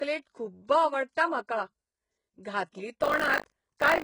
chocolate खुब्ब आवडटा म्हाका, घातली तोंडांत काय